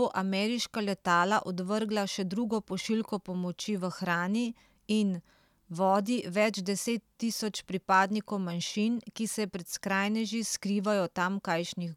ameriška letala odvrgla še drugo pošiljko pomoči v hrani in vodi več deset tisoč pripadnikom manjšin, ki se pred skrajneži skrivajo v tamkajšnjih